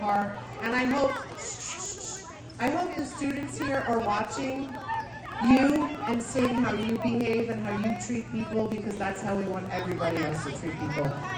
Park. And I hope, I hope the students here are watching you and seeing how you behave and how you treat people because that's how we want everybody else to treat people.